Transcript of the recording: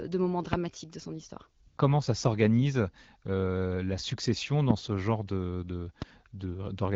de, moments dramatiques de son histoire. Comment ça s'organise la succession dans ce genre d'organisation